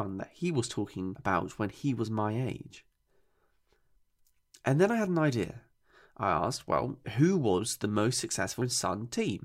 that he was talking about when he was my age. And then I had an idea. I asked, well, who was the most successful and son team?